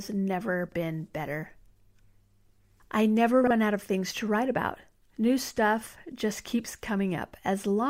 never been better. I never run out of things to write about. New stuff just keeps coming up as long